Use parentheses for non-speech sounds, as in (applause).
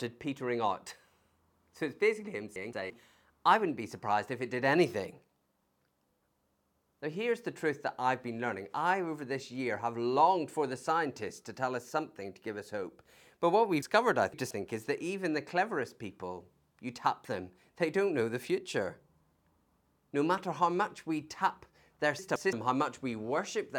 petering out. (laughs) So it's basically him saying, I wouldn't be surprised if it did anything. Now, here's the truth that I've been learning. I, over this year, have longed for the scientists to tell us something to give us hope. But what we've discovered, I think, is that even the cleverest people, you tap them, they don't know the future. No matter how much we tap their system, how much we worship